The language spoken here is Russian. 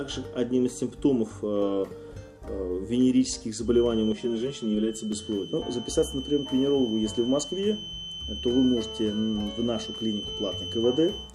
также одним из симптомов Э, венерических заболеваний мужчин и женщин является бесплодие. Ну, записаться на прием к венерологу, если в Москве, то вы можете в нашу клинику платной КВД.